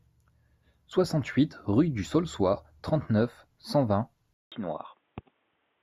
soixante-huit rue du Saulçois, trente-neuf, cent vingt, Petit-Noir